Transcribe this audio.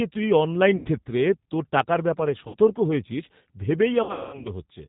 যে তুই অনলাইন ক্ষেত্রে তোর টাকার ব্যাপারে সতর্ক হয়েছিস, ভেবেই আমার আনন্দ হচ্ছে।